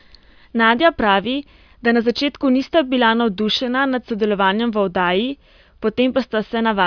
Nadja pravi, da na začetku nista bila navdušena nad sodelovanjem v oddaji, potem pa sta se